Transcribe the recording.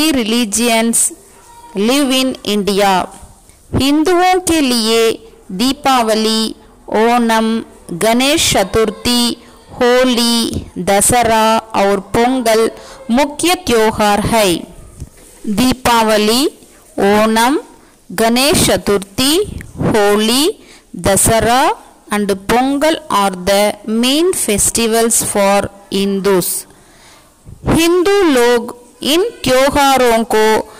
religions live in India. हिंदुओं के लिए दीपावली ओणम गणेश चतुर्थी होली दशहरा और पोंगल मुख्य त्योहार है Deepawali Onam Ganesh Chaturthi Holi Dussehra and Pongal are the main festivals for Hindus. Hindu log इन त्योहारों को